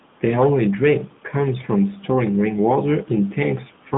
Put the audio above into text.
Their only drink comes from storing rain water in tanks front